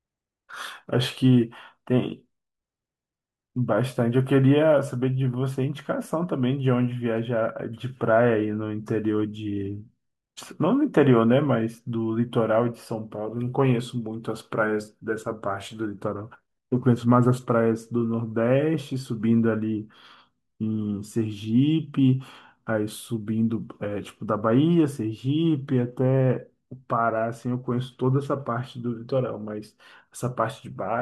Acho que tem. Bastante. Eu queria saber de você indicação também de onde viajar de praia aí no interior de. Não no interior, né? Mas do litoral de São Paulo. Eu não conheço muito as praias dessa parte do litoral. Eu conheço mais as praias do Nordeste, subindo ali em Sergipe, aí subindo, é, tipo, da Bahia, Sergipe, até o Pará, assim, eu conheço toda essa parte do litoral, mas essa parte de baixo,